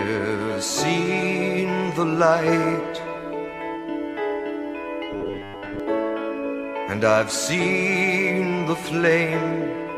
seen the light, and I've seen the flame,